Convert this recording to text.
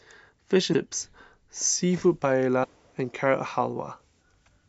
Fish Chips Seafood Paella and Carrot Halwa